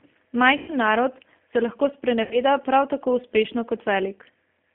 Majhen narod se lahko spreneveda prav tako uspešno kot velik.